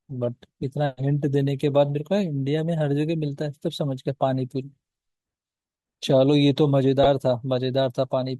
but इतना hint देने के बाद मेरे को इंडिया में हर जगह मिलता है सब समझ गया पानी पूरी चलो ये तो मजेदार था मजेदार था पानी